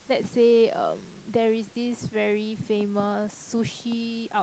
let's say um there is this very famous sushi